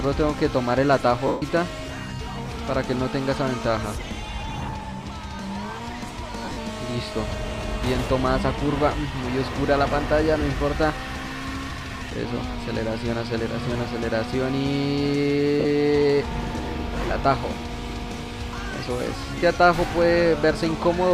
Solo tengo que tomar el atajo ahorita para que no tenga esa ventaja. Listo. Bien tomada esa curva. Muy oscura la pantalla, no importa. Eso, aceleración, aceleración, aceleración y el atajo. Eso es. Este atajo puede verse incómodo,